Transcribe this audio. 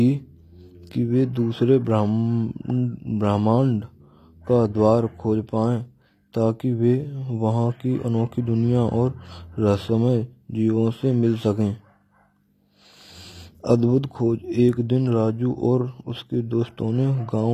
ki vah dusre brahmand ka dwar khoj payen. Taki ve vahan ki anokhi duniya aur rahsyamay jeevon se mil sake. Adbhut khoj ek din Raju aur uske dosto ne gav